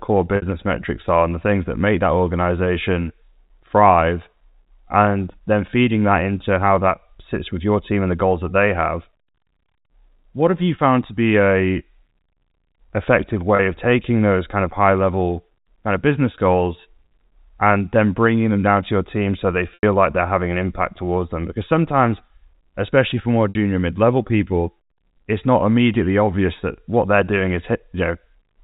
core business metrics are and the things that make that organization thrive, and then feeding that into how that sits with your team and the goals that they have. What have you found to be a effective way of taking those kind of high level kind of business goals and then bringing them down to your team so they feel like they're having an impact towards them? Because sometimes, especially for more junior mid level people, it's not immediately obvious that what they're doing is hit, you know